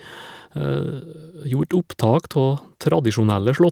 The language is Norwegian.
Gjort opptak tå tradisjonelle